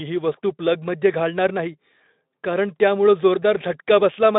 ही वस्तू प्लगमध्ये घालणार नाही कारण त्यामुळं जोरदार झटका बसला